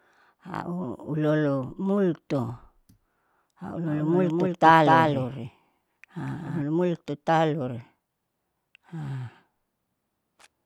au hulolu molto auholu molto taluri halu molto taluri